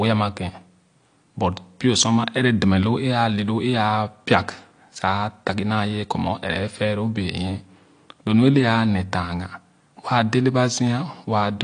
ama ken but pio sor ama ɛrɛ demɛloo e ãã le loo ãã ping sa ãã tago naa ye kɔ o ɛrɛ afɛɛloo banyie lo mu ele ãã nee tanga waa de leba zia waa